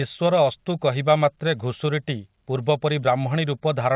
ଈଶ୍ୱର ଅସ୍ତୁ କହିବା ମାତ୍ରେ ଘୁଷୁରୀଟି ପୂର୍ବପରି ବ୍ରାହ୍ମଣୀ ରୂପ